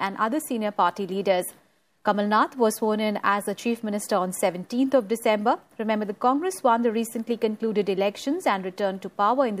and other senior party leaders. Kamal Nath was sworn in as the Chief Minister on 17th of December. Remember, the Congress won the recently concluded elections and returned to power in the